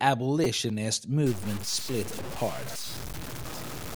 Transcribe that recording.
abolitionist movement split apart.